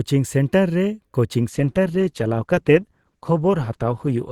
coaching centre ᱨᱮ coaching centre ᱨᱮ ᱪᱟᱞᱟᱣ ᱠᱟᱛᱮᱜ ᱠᱷᱚᱵᱚᱨ ᱦᱟᱛᱟᱣ ᱦᱩᱭᱩᱜᱼᱟ